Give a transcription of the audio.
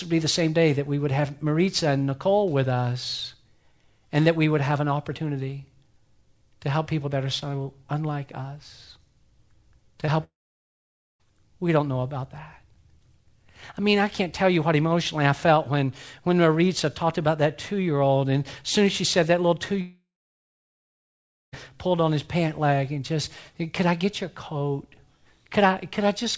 would be the same day that we would have Maritza and Nicole with us and that we would have an opportunity to help people that are so unlike us, to help We don't know about that. I mean, I can't tell you what emotionally I felt when, when Maritza talked about that two year old. And as soon as she said that little two year pulled on his pant leg and just, could I get your coat? Could I, could I just